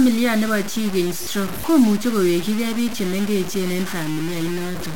familia nebo chi keny stroke, komuche kowekyikei biik chemengech en familia inotok